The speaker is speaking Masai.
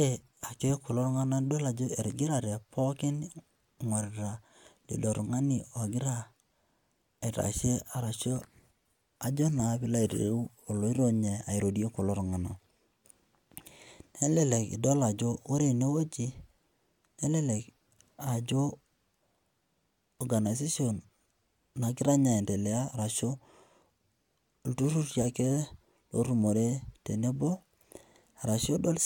ake kulo tung'anak nidol ajo etigirate pookin ing'urita lido tung'ani ogira aitashe arashu ajo naa piilo aitereu oloito ninye airorie iltung'anak. Nelelek idol ajo ore enewueji nelelek ajo organization nagira ninye arashu ilturrurri ake lootumore tenebo arashu adol